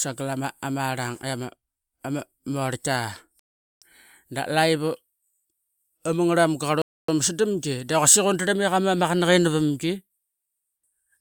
basangal ama rangal ama orlki laiva dapla iv amangar mamga qa rumasdangi de quasik undram i gamu ama qanaqini vamgi